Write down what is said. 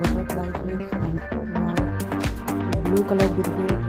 colour beautiful